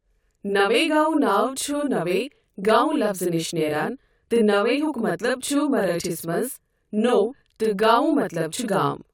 نوے گاؤں" ناو چھُ نوے " گاؤں لفظٕ نِش نیران تہٕ نوے ہٗک مطلب چھُ مراٹھِس مَنٛز نوٚو تہٕ گاؤں مطلب چھُ گام۔